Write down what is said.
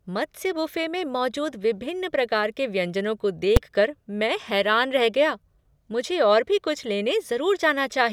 मत्स्य buffet में मौजूद विभिन्न प्रकार के व्यंजनों को देख कर मैं हैरान रह गया! मुझे और भी कुछ लेने जरूर जाना चाहिए।